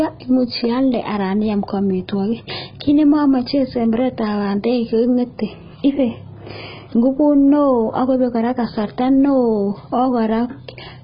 komuch ialde anan iam ko amitwokik, kiit nemamache semberetab bandek kengete. Ipei ngupuut neo ako ipei kora kasarta neo ako kora